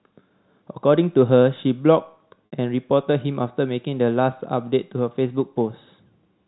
according to her she blocked and reported him after making the last update to her Facebook post